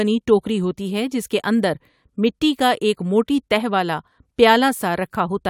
بنی ٹوکری ہوتی ہے جس کے اندر مٹی کا ایک موٹی تہ والا پیالہ سا رکھا ہوتا